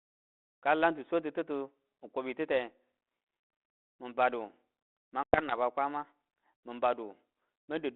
ka langtu swatu titi kubu tite mun badu mang ba kwama, mun badu man dau di